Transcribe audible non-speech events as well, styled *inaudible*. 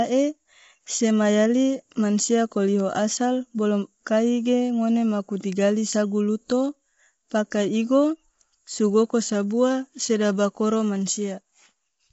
sema yali mansia koliho asal bolo kai ge ngone maku digali sagu luto, paka igo, sugoko sabua, sedaba koro mansia. *noise*